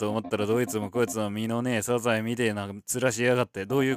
と思ったら、どいつもこいつも身のねえサザエみてえな面しやがって、どういう